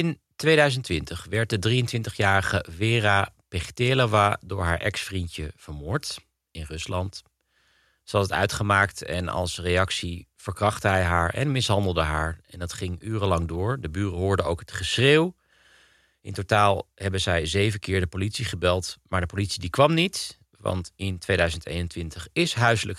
2020 werd de 23-jarige Vera Pechteleva door haar ex-vriendje vermoord in Rusland. Ze had het uitgemaakt en als reactie verkrachtte hij haar en mishandelde haar. En dat ging urenlang door. De buren hoorden ook het geschreeuw. In totaal hebben zij zeven keer de politie gebeld, maar de politie die kwam niet. Want in 2021 is huiselijk